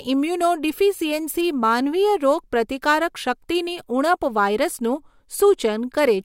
immuno deficiency માનવીય રોગ પ્રતિકારક શક્તિની ઉણપ વાયરસનું સૂચન કરે